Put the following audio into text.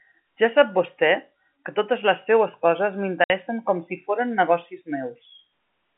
Ja sap vostè que totes les seues coses m'interessen com si foren negocis meus.